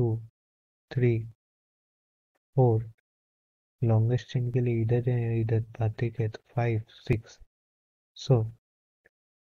three four longest chain के लिए इधर है इधर बातिक है तो फाइव सिक्स सो